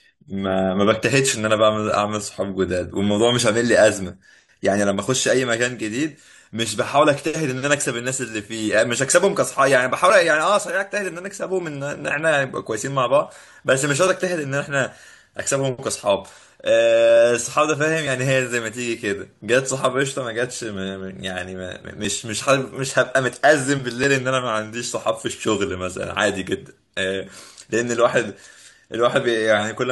ما ما بجتهدش ان انا بعمل اعمل صحاب جداد والموضوع مش عامل لي ازمه يعني لما اخش اي مكان جديد مش بحاول اجتهد ان انا اكسب الناس اللي فيه يعني مش اكسبهم كصحاب يعني بحاول يعني اه صحيح اجتهد ان انا اكسبهم ان إن احنا نبقى كويسين مع بعض بس مش قصدي اجتهد ان احنا اكسبهم كصحاب آه، الصحاب ده فاهم يعني هي زي ما تيجي كده جت صحاب قشطه ما جاتش ما- ما- يعني ما مش مش حابب- مش هبقى متأزم بالليل ان انا ما عنديش صحاب في الشغل مثلا عادي جدا آه، لان الواحد الواحد بي يعني كل ما